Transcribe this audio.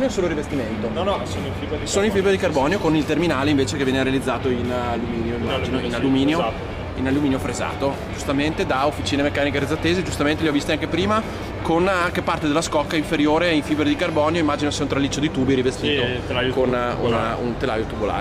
o solo rivestimento? No, no, sono in fibra di carbonio. Sono in fibra di carbonio con il terminale invece che viene realizzato in alluminio, in, alluminio, in alluminio. Sì, esatto in alluminio fresato, giustamente da Officine Meccaniche Rezzatese, giustamente li ho visti anche prima, con anche parte della scocca inferiore in fibre di carbonio, immagino sia un traliccio di tubi rivestito sì, con una, un telaio tubolare.